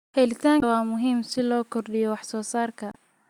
Helitaanka waa muhiim si loo kordhiyo wax soo saarka.